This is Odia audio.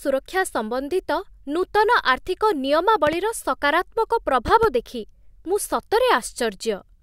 ସୁରକ୍ଷା ସମ୍ବନ୍ଧିତ ନୂତନ ଆର୍ଥିକ ନିୟମାବଳୀର ସକାରାତ୍ମକ ପ୍ରଭାବ ଦେଖି ମୁଁ ସତରେ ଆଶ୍ଚର୍ଯ୍ୟ।